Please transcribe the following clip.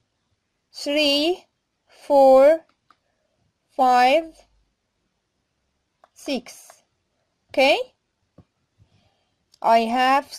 Three, four, five, six. Okay? I have